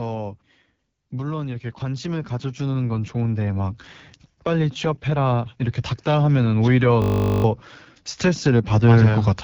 물론 이렇게 관심을 가져주는 건 좋은데 막 빨리 취업해라 이렇게 닥달하면은 오히려 더 스트레스를 받을 맞아요. 것 같아요.